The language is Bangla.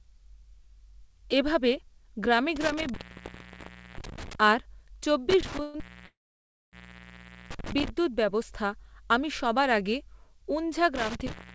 এভাবে গ্রামে আর চব্বিশ বিদ্যুৎ ব্যবস্থা আমি সবার আগে ঊঁঞ্ঝা